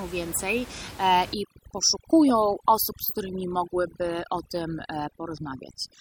więcej i poszukują osób, z którymi mogłyby o tym e, porozmawiać.